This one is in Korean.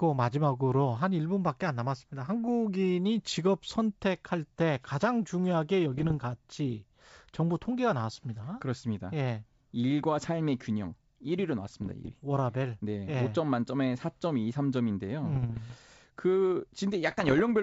마지막으로 한 1분밖에 안 남았습니다. 한국인이 직업 선택할 때 가장 중요하게 여기는 가치 정부 통계가 나왔습니다. 그렇습니다. 예. 일과 삶의 균형 1위로 나왔습니다. 1위. 워라벨. 네. 예. 5점 만점에 4.23점인데요. 음. 그 근데 약간 연령별로